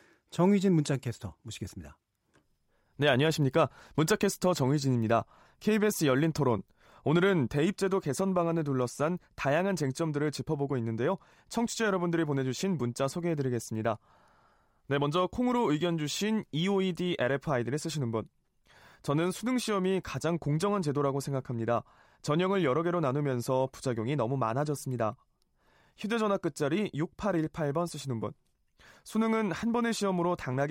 정의진 문자캐스터 모시겠습니다. 네, 안녕하십니까. 문자캐스터 정의진입니다. KBS 열린 토론. 오늘은 대입제도 개선 방안을 둘러싼 다양한 쟁점들을 짚어보고 있는데요. 청취자 여러분들이 보내주신 문자 소개해드리겠습니다. 네, 먼저 콩으로 의견 주신 EOED LF 아이들을 쓰시는 분. 저는 수능 시험이 가장 공정한 제도라고 생각합니다. 전형을 여러 개로 나누면서 부작용이 너무 많아졌습니다. 휴대전화 끝자리 6818번 쓰시는 분. 수능은 한 번의 시험으로 당락이